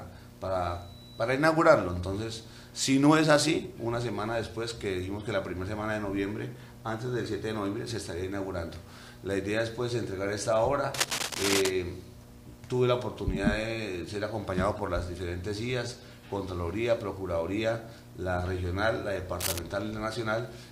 para para inaugurarlo. Entonces, si no es así, una semana después, que dijimos que la primera semana de noviembre, antes del 7 de noviembre, se estaría inaugurando. La idea es pues entregar esta obra. Eh, tuve la oportunidad de ser acompañado por las diferentes IAS, Contraloría, Procuraduría, la regional, la departamental y la nacional,